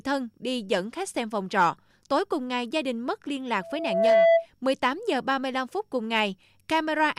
thân đi dẫn khách xem phòng trọ. Tối cùng ngày, gia đình mất liên lạc với nạn nhân. 18 giờ 35 phút cùng ngày, camera